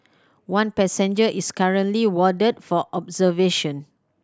one passenger is currently warded for observation